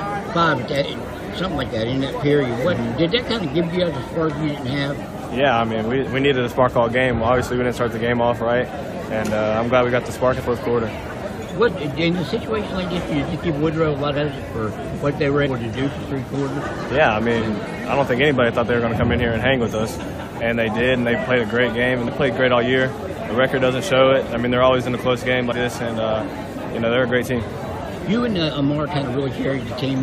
five, something like that in that period. What did that kind of give you guys a spark you didn't have? Yeah, I mean, we, we needed a spark all game. Obviously, we didn't start the game off right, and uh, I'm glad we got the spark fourth quarter. What in a situation like this, you give Woodrow a lot credit for what they were able to do for three quarters. Yeah, I mean, I don't think anybody thought they were going to come in here and hang with us, and they did, and they played a great game, and played great all year. The record doesn't show it. I mean, they're always in a close game like this, and uh, you know they're a great team. You and uh, Amar kind of really carried the team